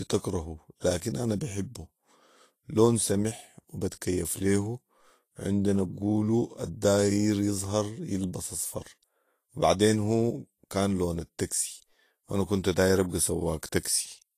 بتكرهو لكن انا بحبه لون سمح و بتكيف ليه وعندنا بيقولوا الداير يظهر يلبس اصفر بعدين هو كان لون التكسي وانا كنت داير ابقي سواق تكسي